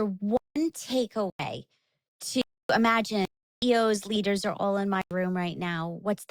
one takeaway to imagine CEOs, leaders are all in my room right now? What's